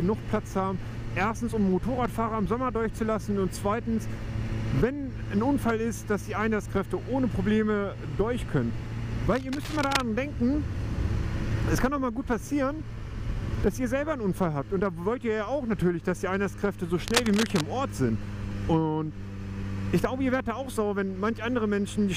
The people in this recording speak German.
genug Platz haben, erstens um Motorradfahrer im Sommer durchzulassen und zweitens, wenn ein Unfall ist, dass die Einsatzkräfte ohne Probleme durch können. Weil ihr müsst immer daran denken, es kann auch mal gut passieren, dass ihr selber einen Unfall habt. Und da wollt ihr ja auch natürlich, dass die Einsatzkräfte so schnell wie möglich am Ort sind. Und ich glaube, ihr werdet da auch sauer, wenn manch andere Menschen die